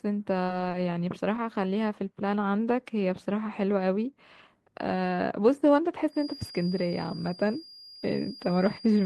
انت يعني بصراحة خليها في البلان عندك هي بصراحة حلوة قوي أه بص هو انت تحس ان انت في اسكندرية عامة يعني انت ما روحتش بعيد